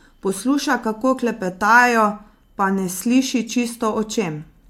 Posluša, kako klepetajo, pa ne sliši čisto, o čem.